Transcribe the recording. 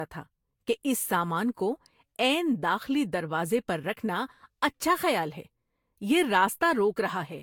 تھا کہ اس سامان کو عین داخلی دروازے پر رکھنا اچھا خیال ہے؟ یہ راستہ روک رہا ہے۔